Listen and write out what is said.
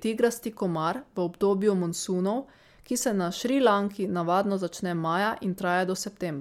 tigrasti komar v obdobju monsunov, ki se na Šrilanki navadno začne maja in traja do septembra.